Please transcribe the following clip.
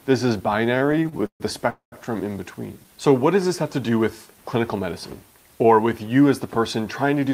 This is binary with a spectrum in between. So what does this have to do with clinical medicine? Or with you as the person trying to do